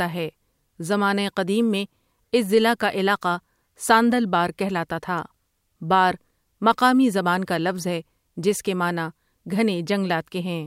ہے زمانہ قدیم میں اس ضلع کا علاقہ ساندل بار کہلاتا تھا بار، مقامی زبان کا لفظ ہے، جس کے معنی گھنے جنگلات کے ہیں ۔